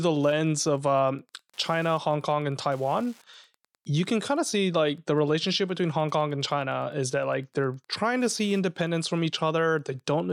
the lens of um, China, Hong Kong, and Taiwan, you can kind of see like the relationship between Hong Kong and China is that like they're trying to see independence from each other. They don't